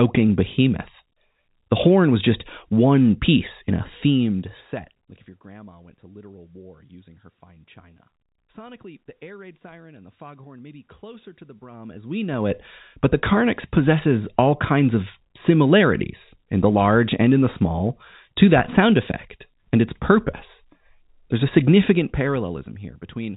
croaking behemoth. The horn was just one piece in a themed set, like if your grandma went to literal war using her fine china. Sonically, the air raid siren and the foghorn may be closer to the Brahm as we know it, but the Carnyx possesses all kinds of similarities, in the large and in the small, to that sound effect and its purpose. There's a significant parallelism here between